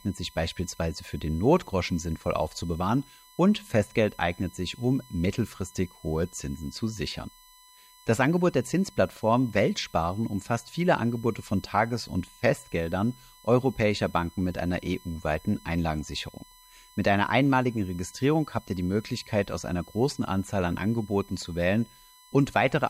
eignet sich beispielsweise für den Notgroschen sinnvoll aufzubewahren und Festgeld eignet sich, um mittelfristig hohe Zinsen zu sichern. Das Angebot der Zinsplattform Weltsparen umfasst viele Angebote von Tages- und Festgeldern europäischer Banken mit einer EU-weiten Einlagensicherung. Mit einer einmaligen Registrierung habt ihr die Möglichkeit, aus einer großen Anzahl an Angeboten zu wählen und weitere